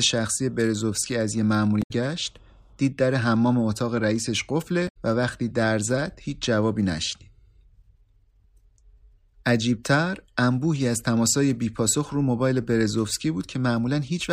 شخصی برزوفسکی از یه مأموریت برگشت دید در حمام اتاق رئیسش قفله و وقتی در زد هیچ جوابی نشنید. عجیبتر انبوهی از تماسای بیپاسخ رو موبایل برزوفسکی بود که معمولا هیچ